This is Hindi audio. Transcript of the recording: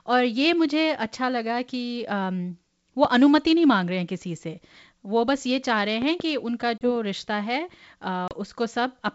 और ये मुझे अच्छा लगा कि वो अनुमति नहीं मांग रहे हैं किसी से वो बस ये चाह रहे हैं कि उनका जो रिश्ता है उसको सब